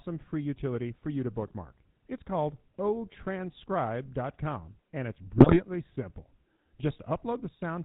free utility for you to bookmark. It's called otranscribe.com, and it's brilliantly simple. Just upload the sound